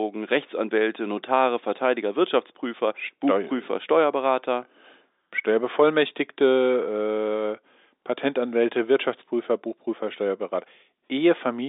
Rechtsanwälte, Notare, Verteidiger, Wirtschaftsprüfer, Steu Buchprüfer, Steuerberater. Steuerbevollmächtigte, äh, Patentanwälte, Wirtschaftsprüfer, Buchprüfer, Steuerberater. Ehe, Familien,